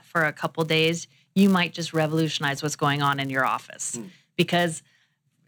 for a couple days, you might just revolutionize what's going on in your office mm. because